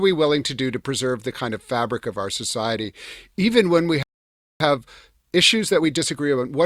we willing to do to preserve the kind of fabric of our society, even when we have issues that we disagree on? What